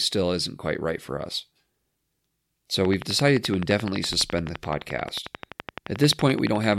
still isn't quite right for us. So we've decided to indefinitely suspend the podcast. At this point, we don't have